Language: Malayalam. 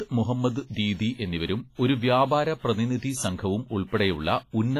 മുഹമ്മദ് ദീദി എന്നിവരും ഒരു വ്യാപാര പ്രതിനിധി സംഘവും ഉള്‍പ്പെടെയുള്ള